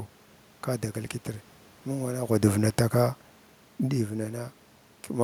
ka dagal kitr mung wana ghrad vini taka ɗivinang k ma